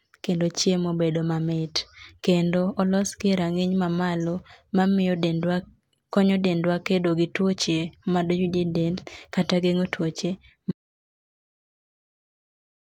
kendo chiemo bedo mamit. Kendo, olosgi e rang'iny mamalo, mamiyo dendwa konyo dendwa kedo gi tuoche ma doyudie e dend, kata geng'o tuoche